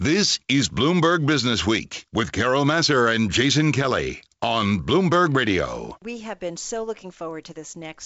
This is Bloomberg Business Week with Carol Massar and Jason Kelly on Bloomberg Radio. We have been so looking forward to this next